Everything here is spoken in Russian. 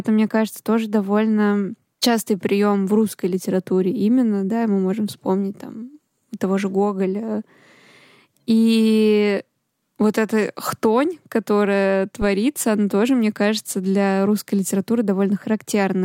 это, мне кажется, тоже довольно частый прием в русской литературе именно, да, мы можем вспомнить там того же Гоголя. И вот эта хтонь, которая творится, она тоже, мне кажется, для русской литературы довольно характерна.